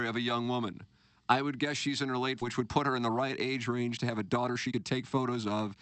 of a young woman. I would guess she's in her late which would put her in the right age range to have a daughter she could take photos of